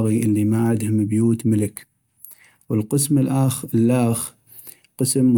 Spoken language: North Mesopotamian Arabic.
اللي ما عدهم بيوت ملك، والقسم اللاخ قسم